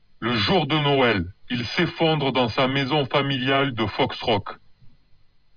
Le jour de Noël, il s'effondre dans sa maison familiale de Foxrock.